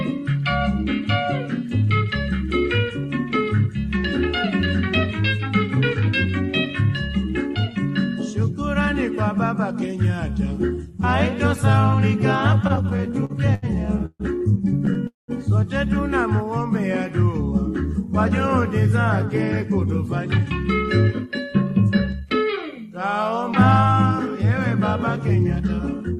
Baba Kenyatta haitosaulika hapa kwetu Kenya. Sote tunamuombea dua kwa juhudi zake kutufanya. Taomba yewe Baba Kenyatta